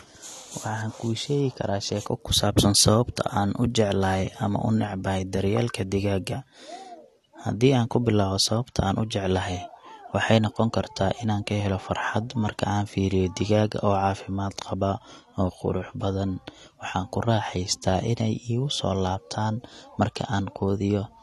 Waxaan kuu sheegi karaa sheeko kusaabsan sababta aan ujeclahay ama unacbahay daryeelka digaaga, hadii aan kubilaawo sababta aan ujeclahay, waxaay noqon kartaa inaan kahelo farxad markaan aan fiiriyo digaaga oo cafimaad qaba oo qurux badan, waxaan ku raaxeystaa inaay igu soo laabtaan marki aan quudiyo